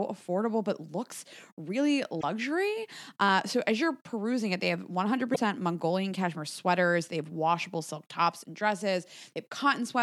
affordable, but looks really luxury. Uh, so as you're perusing it, they have 100% Mongolian cashmere sweaters. They have washable silk tops and dresses. They have cotton